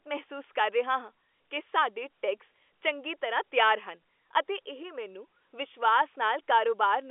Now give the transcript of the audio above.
ਮਹਿਸੂਸ ਕਰ ਰਿਹਾ ਹਾਂ ਕਿ ਸਾਡੇ ਟੈਕਸ ਚੰਗੀ ਤਰ੍ਹਾਂ ਤਿਆਰ ਹਨ, ਅਤੇ ਇਹ ਮੈਨੂੰ ਵਿਸ਼ਵਾਸ ਨਾਲ ਕਾਰੋਬਾਰ ਨੂੰ